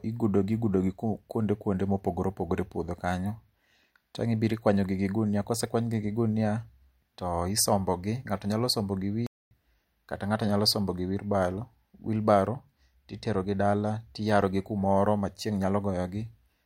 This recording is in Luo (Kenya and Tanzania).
igudo gi igudogi kuonde mopogore opogore epuodho kanyo, to ang' ibiro ikwanyogi gi gunia kose kwany gi gi gunia, to isombogi. Ng'ato nyalo sombo gi giwiye, kata ng'ato nyalo sombogi gi wheelbarrow, titerogi dala, tiyarogi kumoro ma chieng' nyalo gogi,